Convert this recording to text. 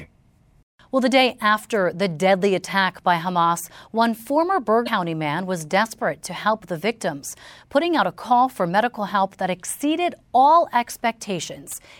Well, the day after the deadly attack by Hamas, one former Bergen County man was desperate to help the victims, putting out a call for medical help that exceeded all expectations.